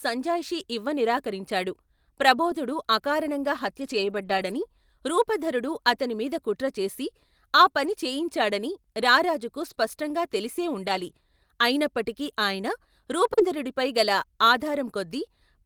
సంజాయిషీ ఇవ్వనిరాకరించాడు, ప్రబోధుడు అకారణంగా హత్యచేయబడ్డాడనీ, రూపధరుడు అతని మీద కుట్రచేసి, ఆ పని చేయించాడనీ, రారాజుకు స్పష్టంగా తెలిసే ఉండాలి, అయినప్పటికీ ఆయన రూపధరుడిపై గల ఆదారంకొద్ది,